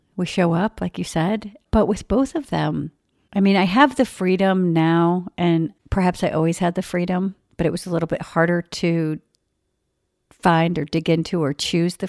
We show up, like you said. But with both of them, I mean, I have the freedom now, and perhaps I always had the freedom, but it was a little bit harder to find or dig into or choose the